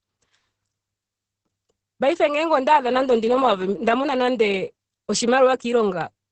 mbali na mbli. omilongo mbali nandatu. omilongo mbali nane. omilongo mbali nantano. omilongo mbali nahamano. omilongo mbali naheyali. omlongo mbali nahetatu. omilongo mbali nomugoyi. omilongo ndatu. omilongo ndatu nandatu. omilongo ndatu nane. omilongo ndatu nantano. omilongo ndatu nahamano. omilongo ndatu naheyali. omilongo ndatu nahetatu. omilongo ndatu nomugoyi. omilongo ne. omilongo